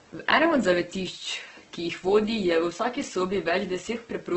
V enem od zavetišč, ki jih vodi, je v vsaki sobi več deset